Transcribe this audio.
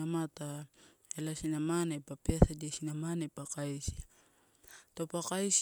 amata, ela isina mane pa pe asadia, isina mane pa kaisia. Taupa